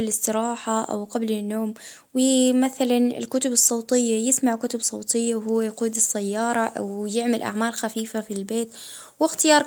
أو أوجات ما قبل النوم يستغل الكتب الصوتية حل ممتاز يجدر يسمعها هو يسوج أو